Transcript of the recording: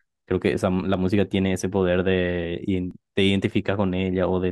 Creo que esa, la música tiene ese poder de in- te identificas con ella o de